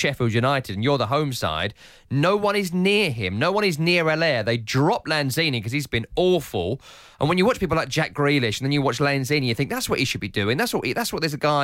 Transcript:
Sheffield United and you're the home side. No one is near him. No one is near Haller They drop Lanzini because he's been awful. And when you watch people like Jack Grealish and then you watch Lanzini, you think that's what he should be doing. That's what he, that's what this guy